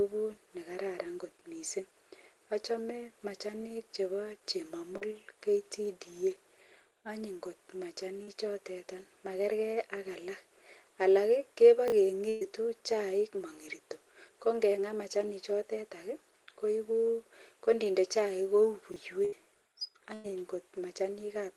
arubut nekararan kot mising achome machanik Cheba chemamul ktda anyin machanik chotetan ako makergei ak alak kebakengiritu chaik mangirito kongengaa machanik chotetan koninde chaik Kou buiywet anyi kot machanik ab